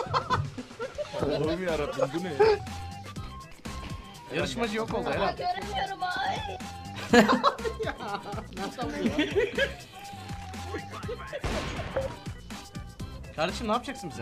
Allah'ım yarabbim bu ne? Yarışmacı yok oldu herhalde. göremiyorum ay. Kardeşim ne yapacaksın bize?